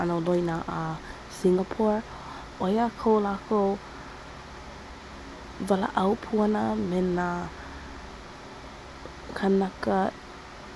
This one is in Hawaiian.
ano loina a Singapore. Oia kō lākou walaʻau puana me nā kanaka